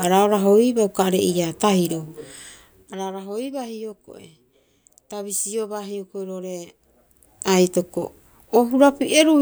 a rahorahoibaa uka are'eihara tahiro. Araaraahoibaa hioko'i. Ta bisibaa hioko'i roo'ore aitoko, o hurapi'eruu